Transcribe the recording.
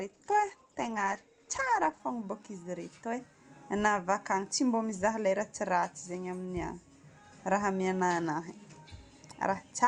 ireto e! Tegna tsara fôgna boko izy ireto e. Nà avy akany tsy mba mizaha ilay ratsiratsy izegny amin'ny ahy, raha amiagnà anahy, raha